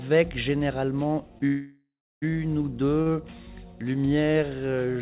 avec généralement une ou deux lumières euh,